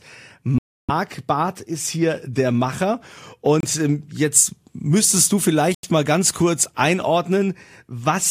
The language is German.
Marc Barth ist hier der Macher und ähm, jetzt müsstest du vielleicht mal ganz kurz einordnen, was